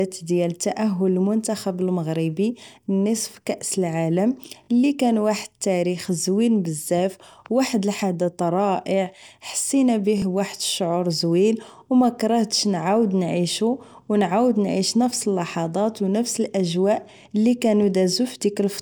ديال تأهل المنتخب المغربي لنصف كأس العالم لكان واحد التاريخ زوين بزاف واحد الحدث رائع حسينا بيه بواحد الشعور زوين و مكرهتش نعاود نعيشه و نعاود نعيش نفس اللحضات و نفس الاجواء اللي كانو دازو فديك